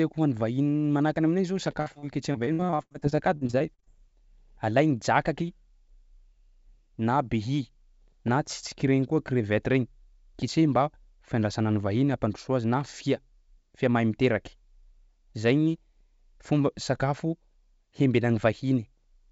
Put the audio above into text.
ho an'ny vahiny manahaka any aminay zao sakafo iketrehan'ny vahiny hoe afaka antsasak'adiny zahay, alay ny drakaky na behia tsitsiky regny koa crevette regny ketreha mba fiandrasana ny vahiny ampandrosoa azy na fia fia mahay miteraky. Zay gny fomba sakafo hiembegna ny vahiny.